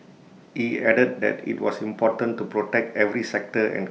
he added that IT was important to protect every sector and